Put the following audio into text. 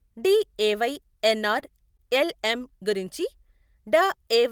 DAY NR L M గురించి DAY